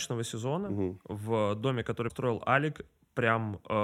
сезона в доме, который построил Алик, прям